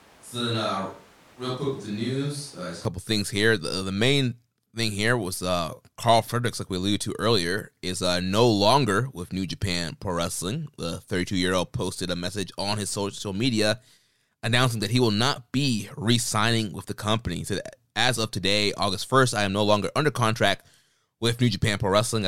So then, uh, real quick with the news, uh, a couple things here. The, the main thing here was uh, Karl Fredericks, like we alluded to earlier, is uh, no longer with New Japan Pro Wrestling. The 32 year old posted a message on his social media announcing that he will not be re signing with the company. He said, As of today, August 1st, I am no longer under contract with New Japan Pro Wrestling.